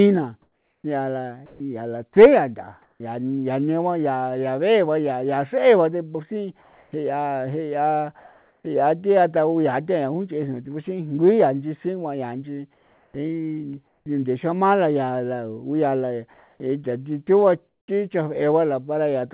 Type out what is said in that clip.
na yaa neeba yaa xree ba deporsi jea thi yaa unchee ba ngui ya seen ba nunthe xama la kuyaa la thi chajuee ba para